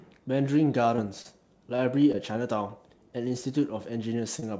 Mandarin Gardens Library At Chinatown and Institute of Engineers